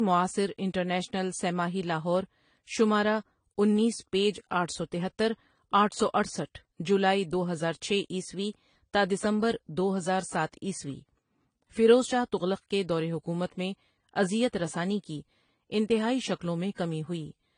معاصر international سہ ماہی لاہور شمارہ انیس پیج اٹھ سو تہتر اٹھ سو اٹھسٹھ جولائ دو ہزار چھ عیسوی تا دسمبر دو ہزار ساتھ عیسوی فیروز شاہ تغلق کے دورِ حکومت میں اذیت رسانی کی انتہائی شکلوں میں کمی ہوئی،